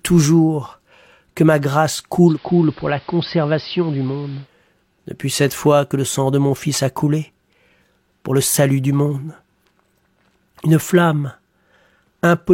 toujours que ma grâce coule pour la conservation du monde, depuis cette fois que le sang de mon Fils a coulé pour le salut du monde. Une flamme